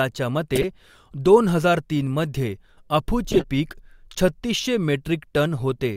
मते, दोन हजार तीन मध्ये अफूचे पीक छत्तीसशे मेट्रिक टन होते.